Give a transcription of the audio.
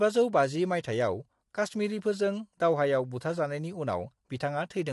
1550 माइथायाव काश्मीरिफोरजों दावहायाव बुथारजानायनि उनाव बिथाङा